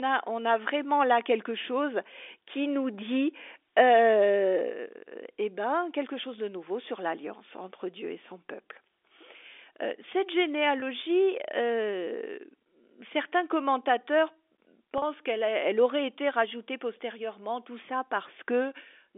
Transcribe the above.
a, on a vraiment là quelque chose qui nous dit euh, eh ben, quelque chose de nouveau sur l'alliance entre Dieu et son peuple. Euh, cette généalogie, certains commentateurs pense qu'elle elle aurait été rajoutée postérieurement, tout ça parce que